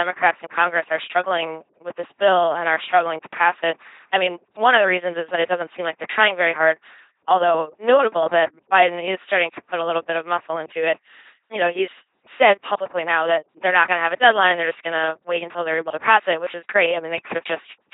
Democrats in Congress are struggling with this bill and are struggling to pass it, I mean, one of the reasons is that it doesn't seem like they're trying very hard, although notable that Biden is starting to put a little bit of muscle into it. You know, he's said publicly now that they're not going to have a deadline. They're just going to wait until they're able to pass it, which is great. I mean, they could have just